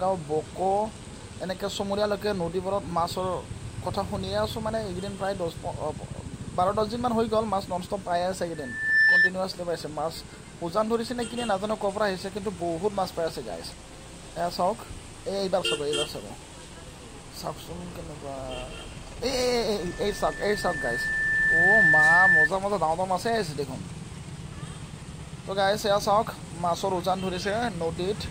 বকো এনেকৈ চমৰীয়ালৈকে নদীবোৰত মাছৰ কথা শুনিয়ে আছোঁ মানে এইকেইদিন প্ৰায় দহ বাৰ দহদিনমান হৈ গ'ল মাছ নন ষ্টপ পাই আছে এইকেইদিন কণ্টিনিউৱাছলি পাইছে মাছ উজান ধৰিছে নে কিনে নাজানো ক'ৰ পৰা আহিছে কিন্তু বহুত মাছ পাই আছে গাইছে এয়া চাওক এই এইবাৰ চাব এইবাৰ চাব চাওকচোন কেনেকুৱা এই এই চাওক এই চাওক গাইছে অ' মা মজা মজা ডাঙৰ ডাঙৰ মাছেই আহিছে দেখোন তো গাই সেয়া চাওক মাছৰ উজান ধৰিছে নদীত